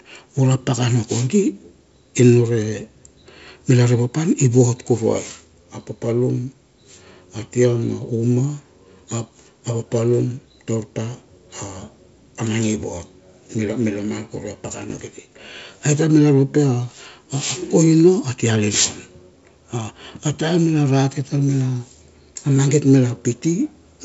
ura pakana kondi, inure mila repotan i vot kuruai. A papalum a tia ma uma, ap a papalum taur ta a a moni ivot mila mila mal kurue apakana kiti. Ai tar mila repote a a koina tia lilivan. A taem mi la rate tar a magit mila piti,